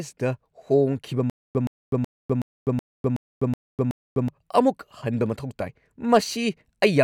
ꯑꯦꯁ. ꯇ ꯍꯣꯡꯈꯤꯕ ꯑꯃꯨꯛ ꯍꯟꯕ ꯃꯊꯧ ꯇꯥꯏ, ꯃꯁꯤ ꯑꯩ